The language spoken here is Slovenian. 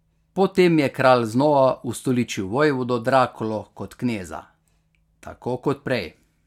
Po tem je kralj znova ustoličil vojvodo Drakulo kot kneza, tako kot prej.